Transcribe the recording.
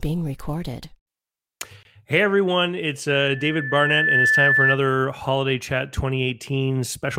being recorded. Hey everyone, it's uh, David Barnett, and it's time for another Holiday Chat 2018 special